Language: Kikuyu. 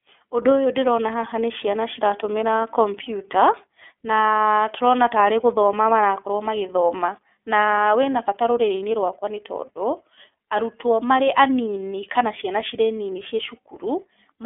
Ũndũ ũyũ ndĩrona haha nĩ ciana ciratũmĩra kompyuta, na tũrona tarĩ gũthoma marakorwo magĩthoma, na wĩna bata rũrĩrĩ-inĩ rwakwa nĩ tondũ, arutwo marĩ anini kana ciana cirĩ nini ciĩ cukuru,